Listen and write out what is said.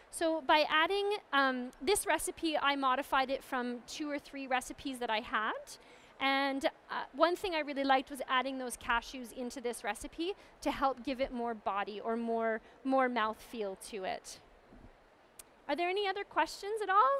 so by adding um, this recipe, I modified it from two or three recipes that I had. And uh, one thing I really liked was adding those cashews into this recipe to help give it more body or more, more mouth feel to it. Are there any other questions at all?